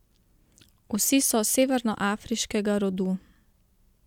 Vsi so severnoafriškega rodu.